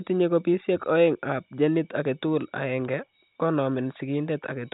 chetinye kopisiek oeng' ab genit agetugul aeng'e konomeen sikindet agetugul